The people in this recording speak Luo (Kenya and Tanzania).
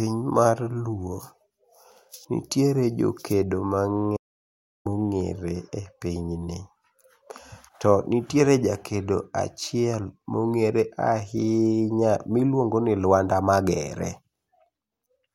piny mar Luo, nitiere jokedo mang'eny mong'ere e pinyni. To nitiere jakedo achiel mong'ere ahinya miluongo ni Lwanda Magere.